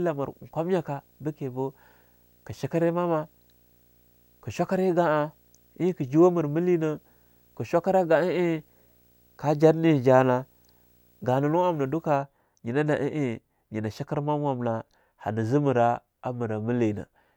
lamir eing kwamnyakah beke boo ke chikere mamah ke, shwakire ga'a, eing kah juwa mir milenah kah shwakira ga'a eing kah jar ne jana. Gananu amna duka, nyina na eing nyina chiker mamwamnah hana zir mira a mira milena